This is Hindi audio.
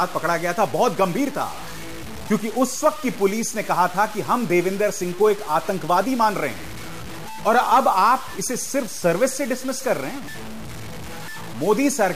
पकड़ा गया था बहुत गंभीर था क्योंकि उस वक्त की पुलिस ने कहा था कि हम देविंदर सिंह को एक आतंकवादी मान रहे हैं और अब आप इसे सिर्फ सर्विस से डिसमिस कर रहे हैं मोदी सरकार